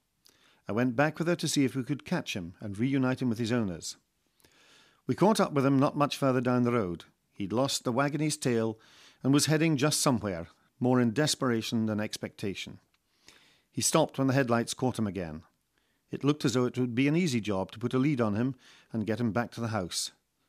I went back with her to see if we could catch him and reunite him with his owners. We caught up with him not much further down the road. He'd lost the wagon's tail and was heading just somewhere, more in desperation than expectation. He stopped when the headlights caught him again. It looked as though it would be an easy job to put a lead on him and get him back to the house